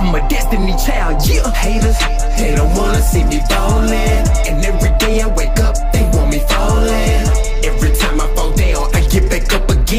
I'm a destiny child, yeah. Haters, they don't wanna see me ballin'. And every day I wake up.